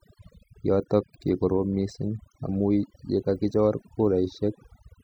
koroom missing amun